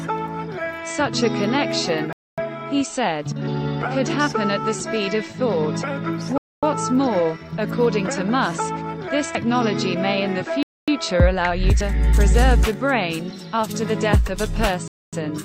Such a connection, he said, could happen at the speed of thought. What's more, according to Musk, this technology may in the future allow you to preserve the brain after the death of a person.